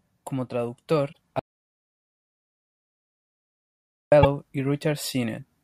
Como traductor, ha Bellow y Richard Zenith.